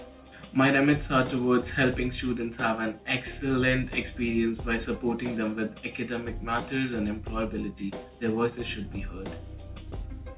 My remits are towards helping students have an excellent experience by supporting them with academic matters and employability. Their voices should be heard